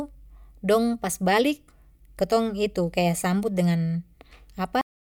dong pas balik kitong itu kaya sambut dengan apa.